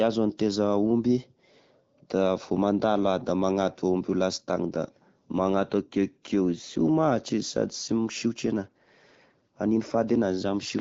ia zao niteza aomby da vo mandalo a da magnato io aomby io lasitagny mangnato akeky eo izy, sy omaty izy sady tsy misiotry enà! Agniny fady enazy iza misiotry